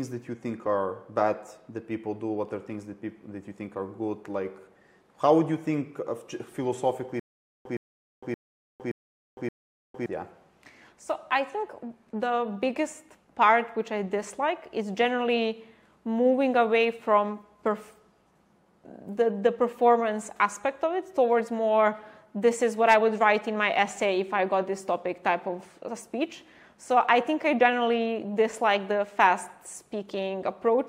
that you think are bad that people do? What are things that people that you think are good? Like how would you think of, philosophically yeah? So I think the biggest part which I dislike is generally moving away from the, the performance aspect of it towards more this is what I would write in my essay if I got this topic type of speech. So I think I generally dislike the fast speaking approach